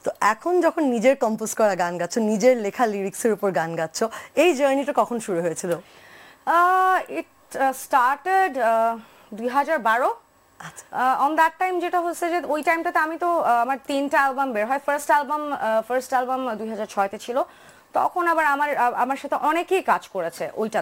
তো এখন যখন নিজের কম্পোজ করা গান গাচ্ছ নিজের লেখা লিরিক্সের উপর গান গাচ্ছ এই জার্নিটা কখন শুরু হয়েছিল ইট স্টার্টেড uh, uh, দুই হাজার বারো অন দ্যাট টাইম যেটা হচ্ছে যে ওই টাইমটাতে আমি তো আমার তিনটা অ্যালবাম বের হয় ফার্স্ট অ্যালবাম ফার্স্ট অ্যালবাম দুই হাজার ছয়তে ছিল তখন আবার আমার আমার সাথে অনেকেই কাজ করেছে ওইটাতে